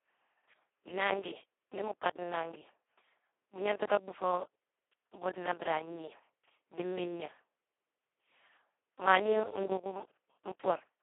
nangi ne mo kad nangi mo nhente ka kgbu fo bodna bnur a inhiti di minha, ma ne nhgock mb nfor